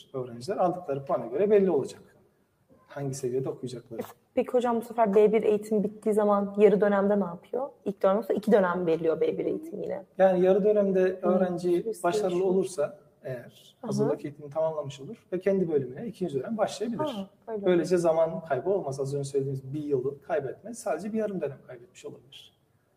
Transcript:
öğrenciler. Aldıkları puana göre belli olacak hangi seviyede okuyacakları. E, peki hocam bu sefer B1 eğitim bittiği zaman yarı dönemde ne yapıyor? İlk dönem yoksa iki dönem veriliyor B1 eğitim yine. Yani yarı dönemde öğrenci Hı, şey başarılı olursa eğer Hı-hı. hazırlık eğitimini tamamlamış olur ve kendi bölümüne ikinci dönem başlayabilir. Ha, Böylece zaman kaybı olmaz. Az önce söylediğimiz bir yılı kaybetmez. Sadece bir yarım dönem kaybetmiş olabilir.